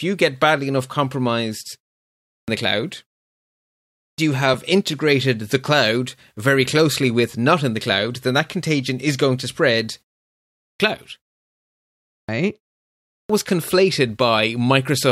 you get badly enough compromised, the cloud, you have integrated the cloud very closely with not in the cloud, then that contagion is going to spread cloud. right. was conflated by Microsoft